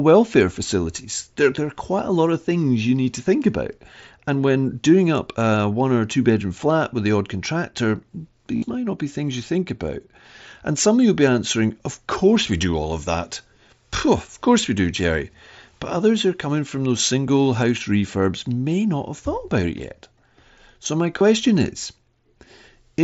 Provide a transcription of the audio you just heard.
welfare facilities? There, there are quite a lot of things you need to think about. And when doing up a one or two bedroom flat with the odd contractor, these might not be things you think about. And some of you will be answering, Of course we do all of that. Poof, of course we do, Jerry. But others who are coming from those single house refurbs may not have thought about it yet. So my question is